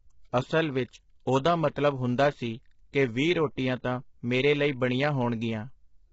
ਅਸਲ ਵਿੱਚ ਉਹਦਾ ਮਤਲਬ ਹੁੰਦਾ ਸੀ ਕਿ ਵੀਹ ਰੋਟੀਆਂ ਤਾਂ ਮੇਰੇ ਲਈ ਬਣੀਆਂ ਹੋਣਗੀਆਂ.